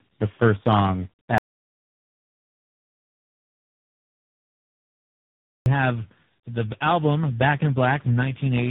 the first song as have the album Back in Black from 1980.